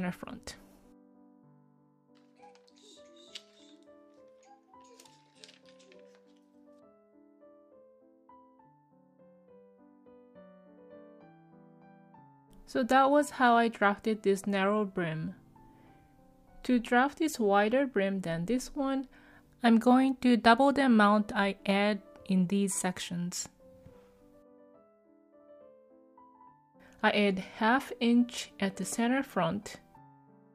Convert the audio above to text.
front. So that was how I drafted this narrow brim. To draft this wider brim than this one, I'm going to double the amount I add in these sections. I add half inch at the center front,